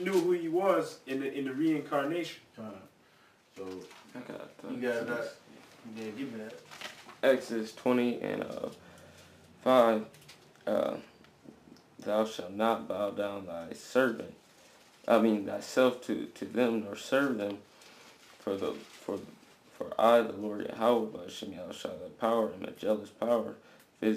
knew who he was in the, in the reincarnation. Huh. So, I got that. you got that. Yeah, give me that. Exodus 20 and uh, 5. Uh, Thou shalt not bow down thy servant, I mean thyself to, to them, nor serve them, for the for for I, the Lord Yahweh, Hashem Yahushua, power and the jealous power,